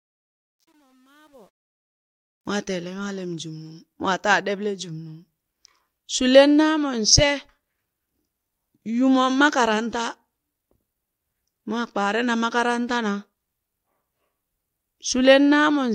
Shimon maaɓo, mwaa teele nywaalem jumnung mwaa ta ɗeɓle jumnung, shulen naamon she, yumon makaranta, mwaa kpaarena makatanta na, shulen naamon